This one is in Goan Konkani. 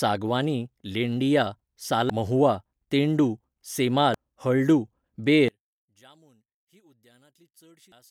सागवानी, लेंडिया, सालाय, महुआ, तेंडू, सेमाल, हळडू, बेर, जामुन हीं उद्यानांतलीं चडशीं आसात.